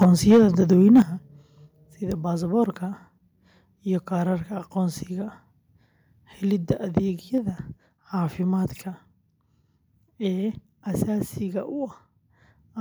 aqoonsiyada dadweynaha sida baasaboorka iyo kaarka aqoonsiga, helidda adeegyada caafimaadka ee aasaasiga ah,